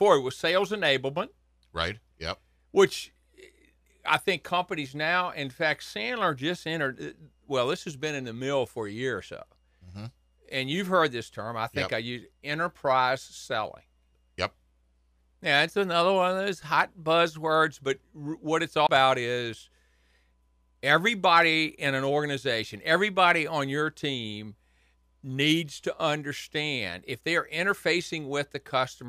forward was sales enablement. Right. Yep. Which I think companies now, in fact, Sandler just entered. Uh, well, this has been in the mill for a year or so, mm-hmm. and you've heard this term. I think yep. I use enterprise selling. Yep. Yeah, it's another one of those hot buzzwords, but r- what it's all about is everybody in an organization, everybody on your team needs to understand if they are interfacing with the customer